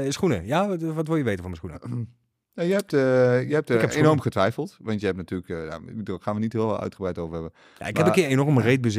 schoenen. Ja, wat, wat, wil je weten van mijn schoenen? Nou, je hebt, eh, je hebt er enorm getwijfeld. Want je hebt natuurlijk, nou, daar gaan we niet heel uitgebreid over hebben. Ja, ik heb een keer enorm reed bezeerd